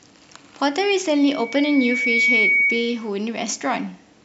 Porter recently opened a new fish head Bee Hoon restaurant